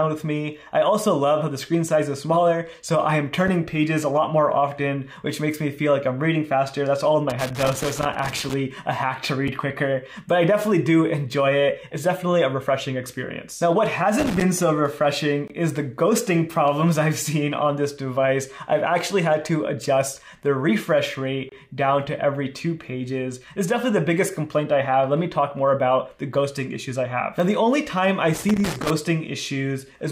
with me. I also love how the screen size is smaller, so I am turning pages a lot more often, which makes me feel like I'm reading faster. That's all in my head though, so it's not actually a hack to read quicker, but I definitely do enjoy it. It's definitely a refreshing experience. Now, what hasn't been so refreshing is the ghosting problems I've seen on this device. I've actually had to adjust the refresh rate down to every two pages. It's definitely the biggest complaint I have. Let me talk more about the ghosting issues I have. Now, the only time I see these ghosting issues is